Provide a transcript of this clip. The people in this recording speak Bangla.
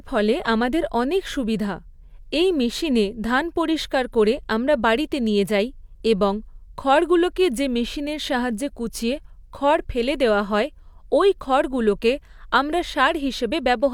ফলে আমাদের অনেক সুবিধা, এই মেশিনে ধান পরিষ্কার করে আমরা বাড়িতে নিয়ে যাই এবং খড়গুলোকে যে মেশিনের সাহায্য়ে কুচিয়ে খড় ফেলে দেওয়া হয়, ওই খড়গুলোকে আমরা সার হিসেবে ব্যবহার